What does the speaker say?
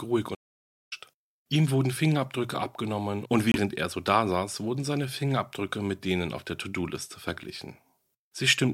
ruhig und beherrscht. Ihm wurden Fingerabdrücke abgenommen und während er so dasaß, wurden seine Fingerabdrücke mit denen auf der To-Do-Liste verglichen. Sie stimmten